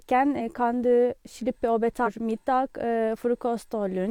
pakken kan du slippe å betale for middag, frokost og